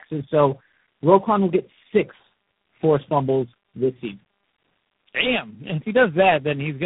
practices. So Roquan will get six forced fumbles this season. Damn. If he does that, then he's going